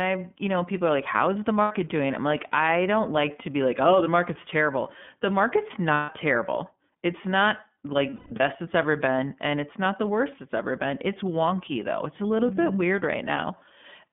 I, you know, people are like, how's the market doing? I'm like, I don't like to be like, oh, the market's terrible. The market's not terrible. It's not like the best it's ever been, and it's not the worst it's ever been. It's wonky, though. It's a little mm-hmm. bit weird right now.